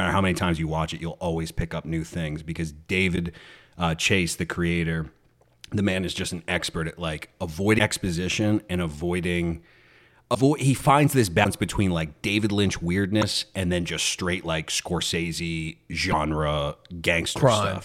matter how many times you watch it, you'll always pick up new things because David uh, Chase, the creator, the man is just an expert at like avoiding exposition and avoiding avoid he finds this balance between like David Lynch weirdness and then just straight like Scorsese genre gangster Crime. stuff,